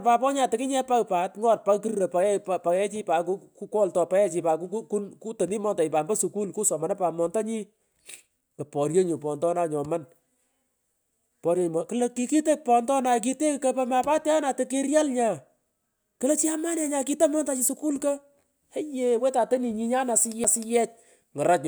paponyi atakinye pang pat ngor pang kururey paghechi pat kwoltoy. paghechi pat kuto ni mondangi pat ompo sukul rusomonoy pat mondonyi kutotenga tunyon. koporyo nyu pondonay nyoman poryo nyu klo kikito pondonay kitekchi kopo papatyan atukiryai nya iklo chi amanne nya kito mondanyi sukul oyee